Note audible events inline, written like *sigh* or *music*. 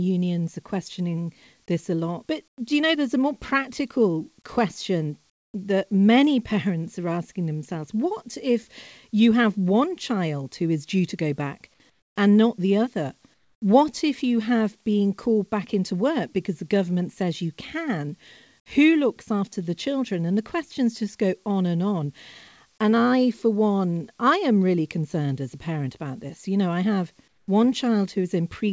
unions are questioning this a lot. But do you know there's a more practical question that many *laughs* parents are asking themselves? What if you have one child who is due to go back and not the other? What if you have been called back into work because the government says you can? Who looks after the children? And the questions just go on and on. And I, for one, I am really concerned as a parent about this. You know, I have one child who is in